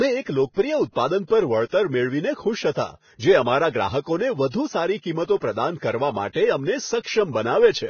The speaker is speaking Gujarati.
એક લોકપ્રિય ઉત્પાદન પર વળતર મેળવીને ખુશ હતા, જે અમારા ગ્રાહકોને વધુ સારી કિંમતો પ્રદાન કરવા માટે અમને સક્ષમ બનાવે છે.